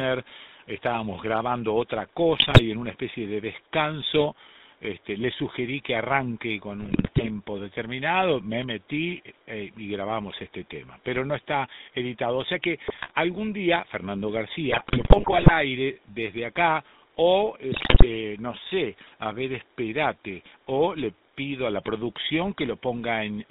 estábamos grabando otra cosa y en una especie de descanso este, le sugerí que arranque con un tempo determinado, me metí eh, y grabamos este tema, pero no está editado. O sea que algún día, Fernando García, lo pongo al aire desde acá o este, no sé, a ver, espérate, o le pido a la producción que lo ponga en